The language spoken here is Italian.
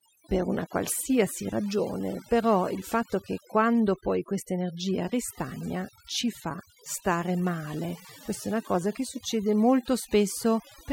per una qualsiasi ragione, però il fatto che quando poi questa energia ristagna ci fa stare male. Questa è una cosa che succede molto spesso, per